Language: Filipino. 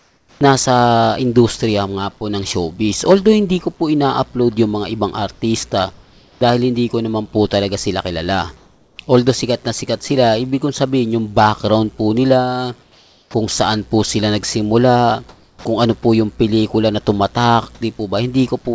nasa industriya nga po ng showbiz. Although hindi ko po ina-upload yung mga ibang artista dahil hindi ko naman po talaga sila kilala although sikat na sikat sila, ibig kong sabihin yung background po nila, kung saan po sila nagsimula, kung ano po yung pelikula na tumatak, di po ba? Hindi ko po